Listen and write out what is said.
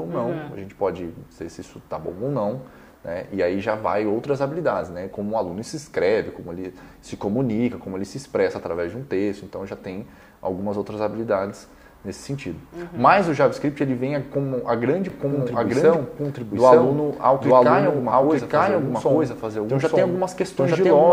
ou não. Uhum. A gente pode ver se isso tá bom ou não. Né? E aí já vai outras habilidades, né? Como o aluno se escreve, como ele se comunica, como ele se expressa através de um texto. Então já tem algumas outras habilidades nesse sentido. Uhum. Mas o JavaScript ele vem como a grande contribuição do aluno ao clicar em alguma coisa fazer algum som. Então já tem algumas questões de lógica